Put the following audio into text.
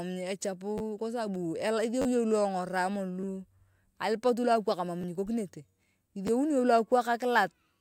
echapu kwa sababu itheu iyong luongora ngulu apotu lokwaak mam nyikokinete itheuni iyong mono lokwaak kilota